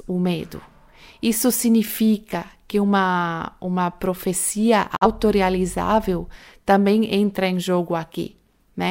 o medo. Isso significa que uma, uma profecia autorrealizável também entra em jogo aqui, né?